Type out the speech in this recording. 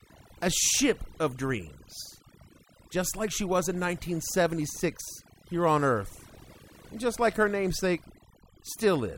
a ship of dreams, just like she was in 1976 here on Earth, and just like her namesake still